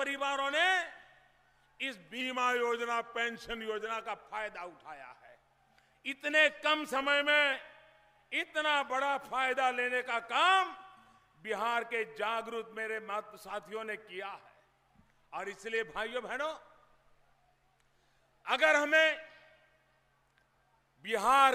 परिवारों ने इस बीमा योजना पेंशन योजना का फायदा उठाया है इतने कम समय में इतना बड़ा फायदा लेने का काम बिहार के जागरूक मेरे मातृ साथियों ने किया है और इसलिए भाइयों बहनों अगर हमें बिहार